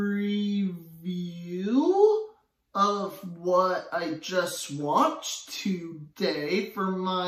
review of what I just watched today for my